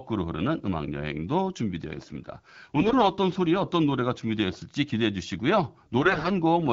거꾸로 흐르는 음악 여행도 준비되어 있습니다. 오늘은 어떤 소리, 어떤 노래가 준비되어 있을지 기대해 주시고요. 노래 한 곡